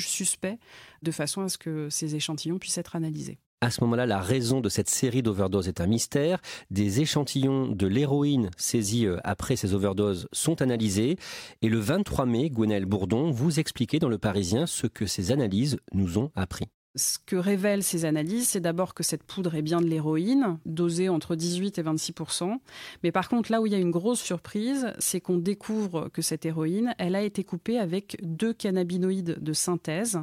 suspects de façon à ce que ces échantillons puissent être analysés. À ce moment-là, la raison de cette série d'overdoses est un mystère. Des échantillons de l'héroïne saisie euh, après ces overdoses sont analysés. Et le 23 mai, Gwenaël Bourdon, vous expliquait dans Le Parisien ce que ces analyses nous ont appris. Ce que révèlent ces analyses, c'est d'abord que cette poudre est bien de l'héroïne, dosée entre 18 et 26 Mais par contre, là où il y a une grosse surprise, c'est qu'on découvre que cette héroïne, elle a été coupée avec deux cannabinoïdes de synthèse,